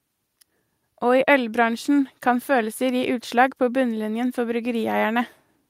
Og i øl-bransjen kan følelser gi utslag på bunnlinjen for bryggerieierne.